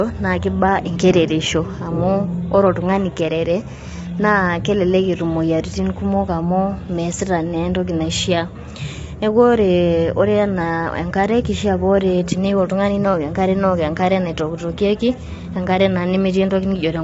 naa keiba enkerereisho, amu ore oltung`ani kerere naa kelelek etum imoyiaritin kumok amu measita naa entoki naishia. Neaku ore enaa enkare, keishia paa ore teneyieu oltung`ani neok enkare naitokitokieki, enkare naa nemetii entoki nikijo